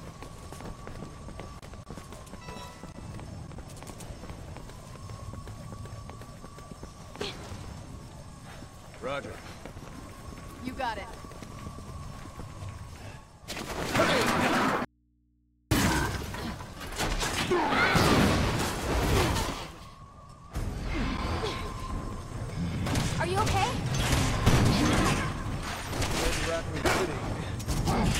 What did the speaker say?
Roger. You got it.